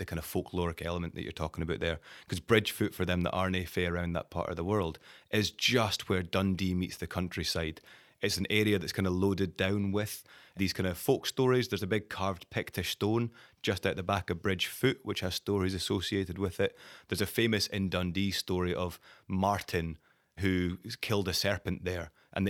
the kind of folkloric element that you're talking about there. Because Bridgefoot for them, the Arne Fay around that part of the world, is just where Dundee meets the countryside. It's an area that's kind of loaded down with these kind of folk stories. There's a big carved Pictish stone just out the back of Bridge Foot, which has stories associated with it. There's a famous in Dundee story of Martin who killed a serpent there, and the